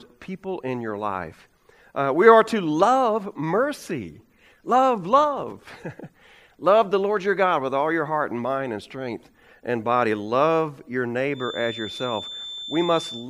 people in your life. Uh, we are to love mercy. Love, love. love the Lord your God with all your heart and mind and strength and body. Love your neighbor as yourself. We must